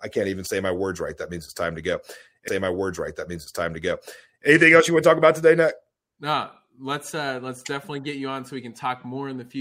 I can't even say my words right. That means it's time to go. Anything else you want to talk about today, Nick? No, let's uh let's definitely get you on so we can talk more in the